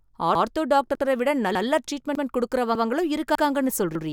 Ortho டாக்டர விட நல்லா ட்ரீட்மெண்ட் கொடுக்கறவங்களும் இருக்காங்கன்னு சொல்றியா?